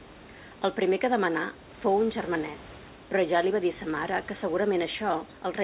El primer que demanà fou un germanet, però ja li va dir sa mare que segurament «això» els